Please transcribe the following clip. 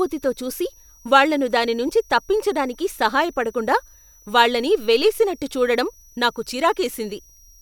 చూసి వాళ్ళను దాని నుంచి తప్పించడానికి సహాయపడకుండా, వాళ్ళని వెలేసినట్టు చూడడం నాకు చిరాకేసింది.